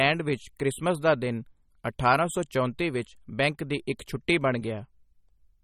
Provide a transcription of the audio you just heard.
ਵਿੱਚ, ਕ੍ਰਿਸ਼ਮਸ ਦਾ ਦਿਨ ਅਠਾਰਾਂ ਸੌ ਚੌਂਤੀ ਵਿਚ ਬੈਂਕ ਦੀ ਇਕ ਛੁੱਟੀ ਬਣ ਗਿਆ।